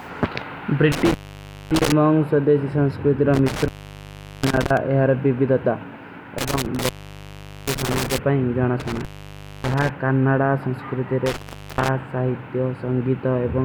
ବୃତିସ, ଏମାଂଗ ସୋଧେଶୀ ସଂସ୍କୃତିରା ଏହରପୀ ଵିଦଧଦା। ପାଈଂଗ ଜାନା କାନାଡା ସଂସ୍କୃତିରେ ସାହିତ୍ଯୋ, ସଂଗୀତୋ ଏବାଂଗ